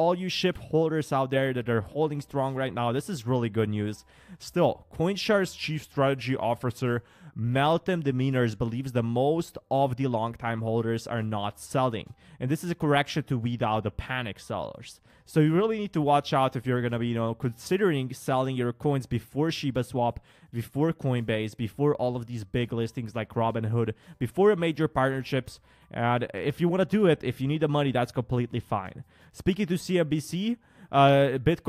all you SHIB holders out there that are holding strong right now, this is really good news. Still, CoinShares chief strategy officer Meltem Demirors believes the most of the long-time holders are not selling. And this is a correction to weed out the panic sellers. So you really need to watch out if you're going to be, you know, considering selling your coins before Shiba Swap, before Coinbase, before all of these big listings like Robinhood, before major partnerships and if you want to do it, if you need the money, that's completely fine. Speaking to CNBC, uh, Bitcoin